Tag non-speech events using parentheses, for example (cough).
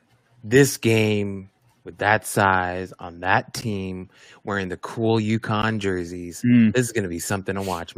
(sighs) this game with that size on that team wearing the cool UConn jerseys. Mm. This is going to be something to watch,